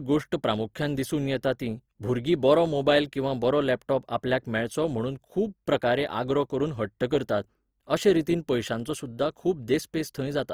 गोश्ट प्रामुख्यान दिसून येता तीं, भुरगीं बरो मोबायल किंवा बरो लॅपटॉप आपल्याक मेळचो म्हणून खूब प्रकारें आग्रो करून हट्ट करतात. अशे रितीन पयशांचो सुद्दां खूब देस्पेस थंय जाता.